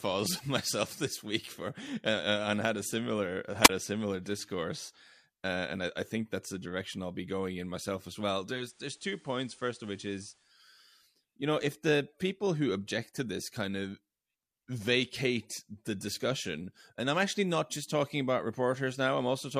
Foz myself this week for uh, uh, and had a similar had a similar discourse, uh, and I, I, think that's the direction I'll be going in myself as well. There's there's two points. First of which is, you know, if the people who object to this kind of vacate the discussion. And I'm actually not just talking about reporters now. I'm also